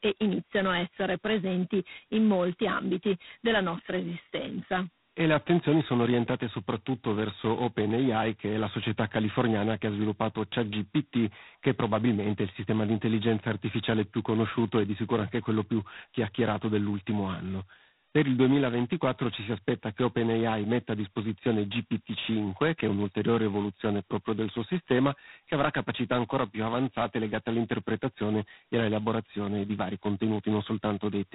e iniziano a essere presenti in molti ambiti della nostra esistenza e le attenzioni sono orientate soprattutto verso OpenAI, che è la società californiana che ha sviluppato ChatGPT, che è probabilmente il sistema di intelligenza artificiale più conosciuto e di sicuro anche quello più chiacchierato dell'ultimo anno. Per il 2024 ci si aspetta che OpenAI metta a disposizione GPT-5, che è un'ulteriore evoluzione proprio del suo sistema, che avrà capacità ancora più avanzate legate all'interpretazione e all'elaborazione di vari contenuti, non soltanto dei